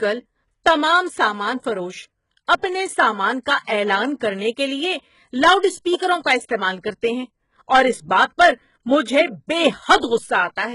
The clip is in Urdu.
کل تمام سامان فروش اپنے سامان کا اعلان کرنے کے لیے لاؤڈ اسپیکروں کا استعمال کرتے ہیں اور اس بات پر مجھے بے حد غصہ آتا